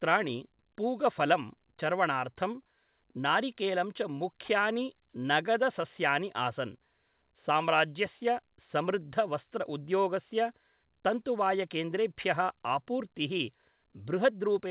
पत्राणि, पूगफलं चर्वणार्थं, नारिकेलं च मुख्यानि नगदसस्यानि आसन्, साम्राज्यस्य समृद्धवस्त्र-उद्योगस्य तन्तुवायकेन्द्रेभ्यः आपूर्तिः बृहद्रूपेण